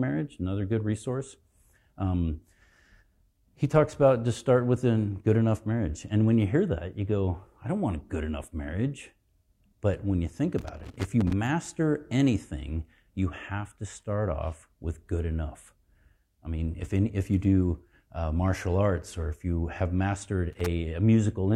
Marriage, another good resource. Um, he talks about just start with a good enough marriage. And when you hear that, you go, I don't want a good enough marriage. But when you think about it, if you master anything, you have to start off with good enough. I mean, if, in, if you do uh, martial arts or if you have mastered a, a musical